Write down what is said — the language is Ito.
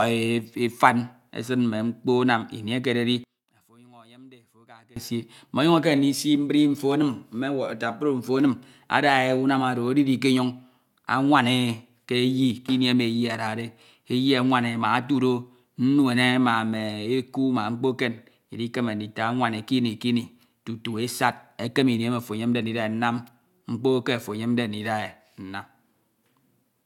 e afan esin mme mkpo anam. ini ekededi ofo ọnyuñ eyemde e ofo aka ekesi, ọmọnyuñ ekeme ndisi mbri enim me wata praf mfo emim. ada unam oro ediri ke enyoñ onwan e ke eyi kini emi eyi adade, eyi anwan e mbak etudo nnuen ma nime. eku ma mkpo idikeme ndita. Anwan e kini kini tutu e sad ekem ini emi ofo eyemde ndida e nnam mkpo ofo eyemde ndida e nnam